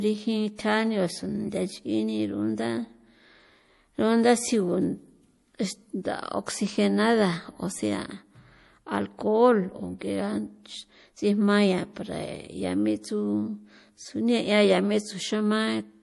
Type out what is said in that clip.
rijin tjaño son nthachꞌi ni runda runda sigu este nda oxigenada o sea alcohol o ng'ea sijma ya para ya me tsu tsuneꞌa ya me tsuxan mataka